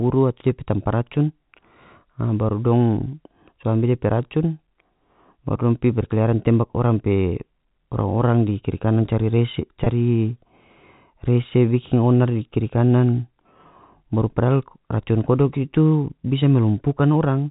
puru atau dia pe tampa racun nah baru dong so ambe depe racun baru dong pi berkeliaran tembak orang pe orang-orang di kiri kanan cari rese cari rese bikin onar di kiri kanan baru padahal racun kodok itu bisa melumpukan orang